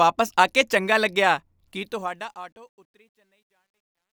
ਵਾਪਿਸ ਆਕੇ ਚੰਗਾ ਲੱਗਿਆ। ਕੀ ਤੁਹਾਡਾ ਆਟੋ ਉੱਤਰੀ ਚੇਨਈ ਜਾਣ ਲਈ ਤਿਆਰ